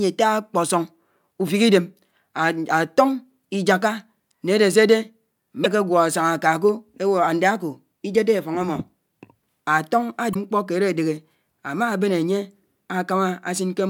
átá ákpósóñ ufik idem, átóñ ijáká nè dè sè dè ákègwó ásáñá áká kò ébo ándá ákò ijèdè áffón ámò. Áfóñ ádè mkpò kèd ádèhè ámá bèn ákámá ásin ké